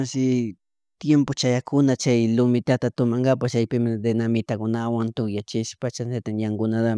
imashi tiempo chayakuna chay lomitata tumankapak chaypimi dinamitkunawan tuyachish pacha chay ñata ñankunata